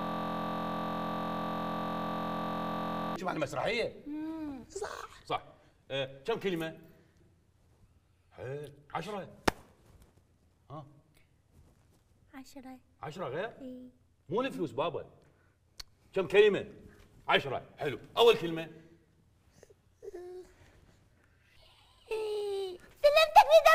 هيك مع المسرحيه صح صح آه، كم كلمة؟ حيل آه، عشرة ها؟ عشرة عشرة غير؟ اي مو الفلوس بابا كم كلمة؟ عشرة حلو أول كلمة سلمتك بيد